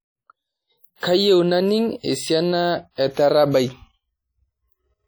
kayieu naning' esiana etaarab ai